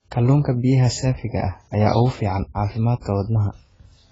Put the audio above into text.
Kalluunka biyaha saafiga ah ayaa ugu fiican caafimaadka wadnaha.